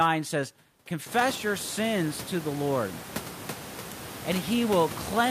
9 says confess your sins to the Lord and he will cleanse